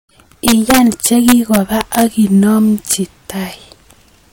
Iyan chikikoba akinomji tai